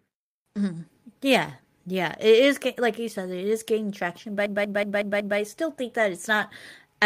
Mm-hmm. Yeah, yeah, it is like you said, it is gaining traction, but I still think that it's not